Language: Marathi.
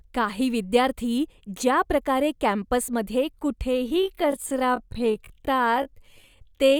काही विद्यार्थी ज्या प्रकारे कॅम्पसमध्ये कुठेही कचरा फेकतात ते